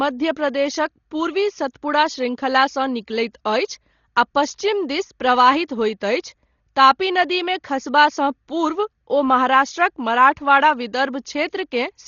मध्य प्रदेशक पूर्वी सतपुड़ा श्रृंखलासँ निकलैत अछि आ पश्चिम दिस प्रवाहित होइत अछि, तापी नदीमे खसबासँ पूर्व ओ महाराष्ट्रक मराठवाड़ा, विदर्भ क्षेत्रकेँ